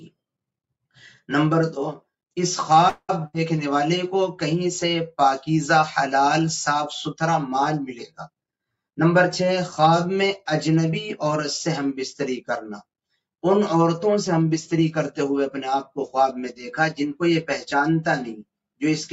number दो इस ख्वाब देखने वाले को कहीं से पाकिज़ा हलाल साफ सुथरा माल मिलेगा नंबर छः ख्वाब में अजनबी और से हम बिस्तरी करना उन औरतों से हम बिस्तरी करते हुए अपने आप को ख्वाब में देखा जिनको ये पहचानता नहीं जो इसके